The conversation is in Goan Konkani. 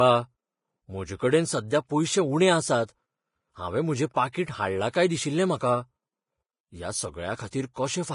म्हजेकडेन सद्या पयशे उणे आसात, हांवें म्हजें पाकीट हाडलां काय दिशिल्लें म्हाका. ह्या सगळ्याखातीर कशें